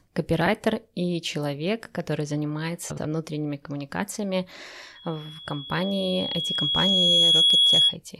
копирайтер и человек, который занимается внутренними коммуникациями в компании, IT-компании Rocket Tech IT.